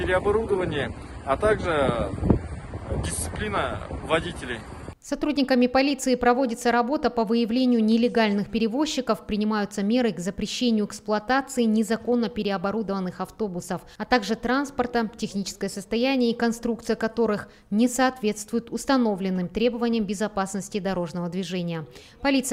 переоборудование, а также а, дисциплина водителей. Сотрудниками полиции проводится работа по выявлению нелегальных перевозчиков, принимаются меры к запрещению эксплуатации незаконно переоборудованных автобусов, а также транспорта, техническое состояние и конструкция которых не соответствует установленным требованиям безопасности дорожного движения. Полиция